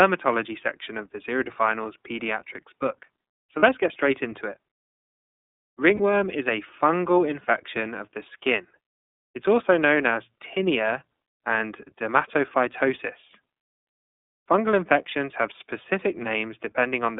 dermatology section of the Zero to Finals pediatrics book. So let's get straight into it. Ringworm is a fungal infection of the skin. It's also known as tinea and dermatophytosis. Fungal infections have specific names depending on